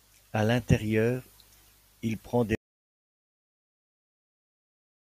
À l'intérieur, il prend des